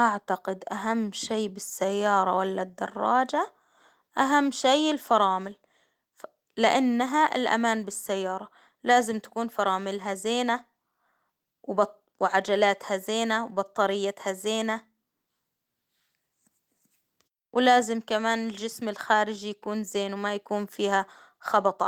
أعتقد أهم شي بالسيارة ولا الدراجة أهم شي الفرامل، لإنها الأمان بالسيارة لازم تكون فراملها زينة، وعجلاتها زينة وبطاريتها زينة، ولازم كمان الجسم الخراجي يكون زين ، وما يكون فيها خبطات.